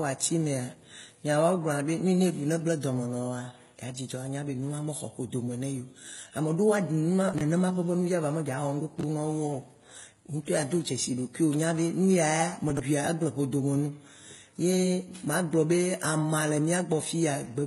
waci mea, ynawoa wo gblɔna be nu yi ne eɖu ne gblĩ dɔme ne woa, ya dzudzɔ, anya be enuma me xɔ ƒodome ne yi o. Ameɖewo woaɖu nu ma, nenema ƒe be nu vɔa me dza wɔ ŋɖekpo ne woawo ya o. Wo ŋtɔ ye ado dzesi ɖokuiwo anya be nu ya ya me ɖuia, egble ƒodome num. Ye magblɔ be, ama le mìagbɔ fiya,